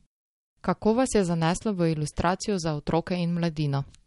Kako vas je zaneslo v ilustracijo za otroke in mladino?